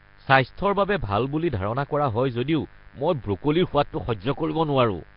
স্বাস্থ্যৰ বাবে ভাল বুলি ধাৰণা কৰা হয় যদিও মই ব্ৰ’কলিৰ সোৱাদটো সহ্য কৰিব নোৱাৰোঁ।